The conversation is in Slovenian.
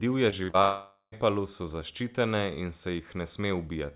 Divje živali Nepalu so zaščitene in se jih ne sme ubijati.